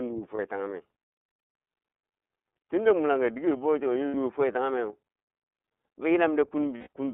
nuwe fwe tanghum me tunda mulangka digero bou chuko nyo nuwe fwetanghum bi yilamde kumta